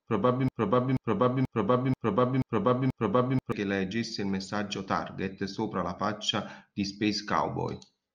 che leggesse il messaggio "target" sopra la faccia di Space Cowboy.